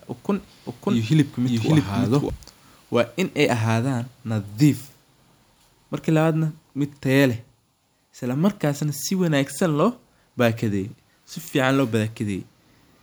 waa ukun iyo hilibka midku ahado waa in aay ahadan nadif marka labad nah mid tayo leh islamarkas nah sii wanagsan nah lobakadeye